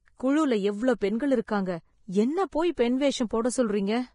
குழுல எவ்ளோ பெண்கள் இருக்காங்க, என்னப் போய் பெண் வேஷம் போட சொல்றீங்க.